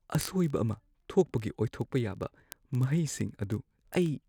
ꯑꯁꯣꯏꯕ ꯑꯃ ꯊꯣꯛꯄꯒꯤ ꯑꯣꯏꯊꯣꯛꯄ ꯌꯥꯕ ꯃꯍꯩꯁꯤꯡ ꯑꯗꯨ ꯑꯩ